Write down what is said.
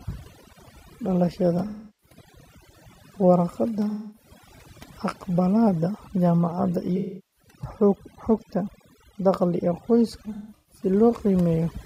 dhalashada, warqadda aqbalaadda jaamacadda, iyo xogta dakhli ee qoyska si loo qiimeeyo